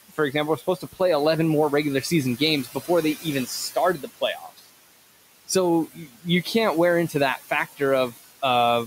for example, were supposed to play 11 more regular season games before they even started the playoffs. So you, can't wear into that factor of of